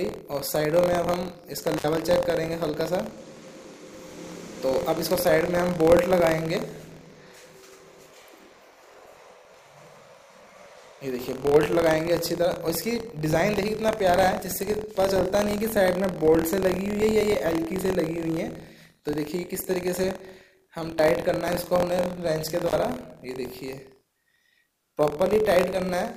और साइडों में अब हम इसका लेवल चेक करेंगे हल्का सा तो अब इसको साइड में हम बोल्ट लगाएंगे ये देखिए बोल्ट लगाएंगे अच्छी तरह और इसकी डिज़ाइन देखिए कितना प्यारा है जिससे कि पता चलता नहीं है कि साइड में बोल्ट से लगी हुई है या ये एल की से लगी हुई है तो देखिए किस तरीके से हम टाइट करना है इसको हमने रेंच के द्वारा ये देखिए प्रॉपरली टाइट करना है